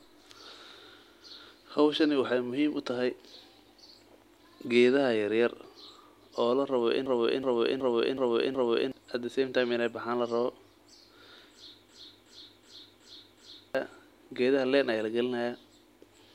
Hooshani waxay muhim utahay geedha yaryar oo larawo inay the same time inay baxan larawo, geedhaha line aya lagilinaya pipe kaan